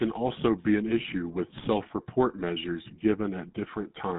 can also be an issue with self-report measures given at different